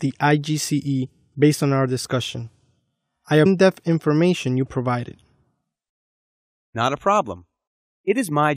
the IGCE based on our discussion. I in depth information you provided. Not a problem. It is my